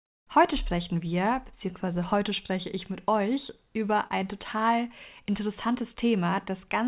Heute sprechen wir, beziehungsweise heute spreche ich mit euch über ein total interessantes Thema, das ganz